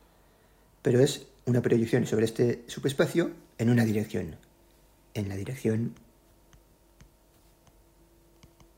pero es una proyección sobre este subespacio en una dirección, en la dirección